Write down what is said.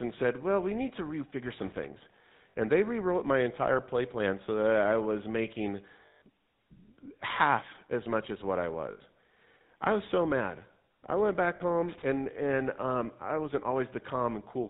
and said, Well, we need to refigure some things. And they rewrote my entire play plan so that I was making half as much as what I was. I was so mad. I went back home, and, and um, I wasn't always the calm and cool,